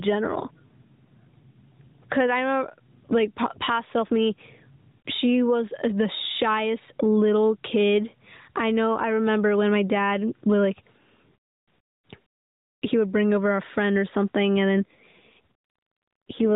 general because i remember like p- past self me she was the shyest little kid i know i remember when my dad would like he would bring over a friend or something and then he would